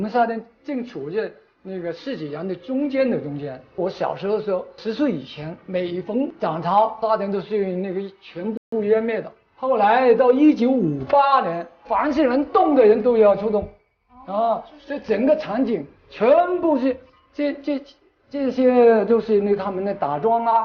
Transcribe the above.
们沙田正处在那个世纪洋的中间的中间。我小时候的时候，十岁以前，每逢涨潮，沙田都是那个全部淹灭的。后来到一九五八年，凡是能动的人都要出动，啊，所以整个场景。全部是这这这些，就是那他们的打桩啊，